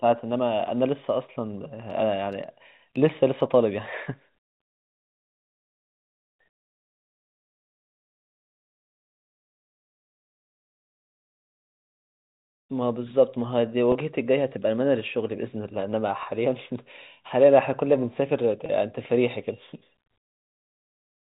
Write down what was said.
ساعات انما انا لسه اصلا آه، يعني لسه لسه طالب يعني ما بالظبط ما هي دي وجهتي الجايه هتبقى المانيا للشغل باذن الله انما حاليا حاليا احنا كلنا بنسافر يعني تفريحي كده